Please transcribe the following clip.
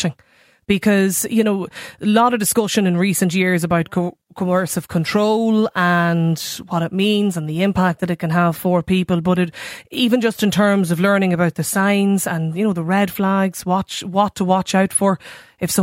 because, you know, a lot of discussion in recent years about co- coercive control and what it means and the impact that it can have for people. But it, even just in terms of learning about the signs and, you know, the red flags, watch, what to watch out for if